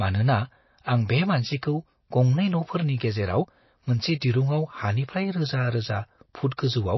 मानोना आं बे मानसिखौ गंनै न'फोरनि गेजेराव मोनसे दिरुंआव हानिफ्राय रोजा-रोजा फुट गोजौआव